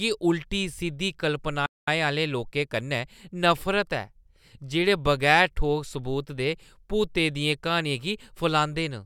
उल्टी-सिद्धी कल्पनाएं आह्‌ले लोकें कन्नै नफरत ऐ जेह्ड़े बगैर ठोस सबूत दे भूतें दियें क्हानियें गी फलांदे न।